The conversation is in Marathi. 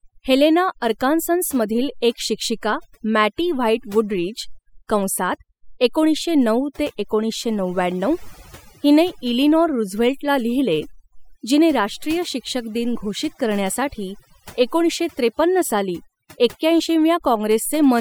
हेलेना, अर्कान्ससमधील एक शिक्षिका मॅटी व्हाइट वुडरीज कंसात एकोणीसशे नऊ एकोणीसशे नवव्याण्णऊ हिने इलिनाॅर रुझवेल्टला लिहिले, जिने राष्ट्रीय शिक्षक दिन घोषित करण्यासाठी एकोणीसशे त्रेपन्न साली एक्याऐंशीव्या काँग्रेसचे मन